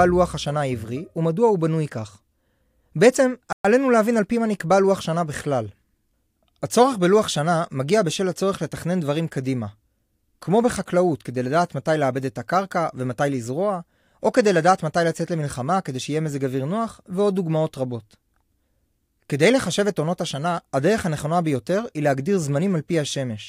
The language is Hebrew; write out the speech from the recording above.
לוח השנה העברי ומדוע הוא בנוי כך. בעצם, עלינו להבין על פי מה נקבע לוח שנה בכלל. הצורך בלוח שנה מגיע בשל הצורך לתכנן דברים קדימה. כמו בחקלאות, כדי לדעת מתי לעבד את הקרקע ומתי לזרוע, או כדי לדעת מתי לצאת למלחמה כדי שיהיה מזג אוויר נוח, ועוד דוגמאות רבות. כדי לחשב את עונות השנה, הדרך הנכונה ביותר היא להגדיר זמנים על פי השמש.